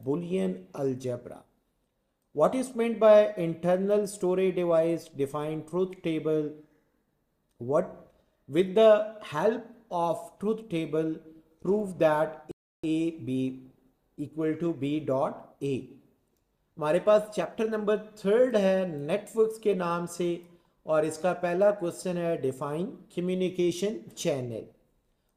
boolean algebra what is meant by internal storage device define truth table what with the help of truth table prove that a b equal to B dot A हमारे पास chapter number third है networks के नाम से और इसका पहला question है डिफाइन कम्युनिकेशन चैनल